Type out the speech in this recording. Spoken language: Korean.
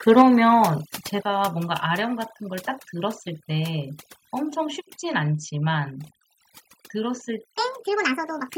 그러면 제가 뭔가 아령 같은 걸 딱 들었을 때 엄청 쉽진 않지만 들었을 때 들고 나서도 막